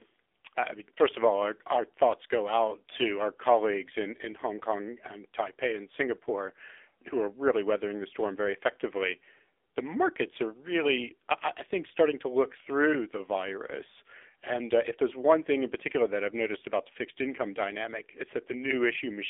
I mean, first of all, our, our thoughts go out to our colleagues in, in Hong Kong and Taipei and Singapore who are really weathering the storm very effectively the markets are really, I, I, think, starting to look through the virus. And uh, if there's one thing in particular that I've noticed about the fixed income dynamic, it's that the new issue